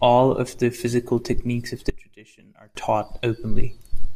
all of the physical techniques of the tradition are taught openly.